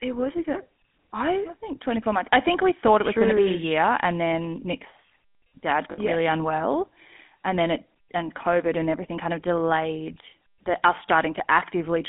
it was ago? I, I think 24 months. I think we thought it was going to be a year, and then Nic's dad got yeah. really unwell, and then it and COVID and everything kind of delayed the, us starting to actively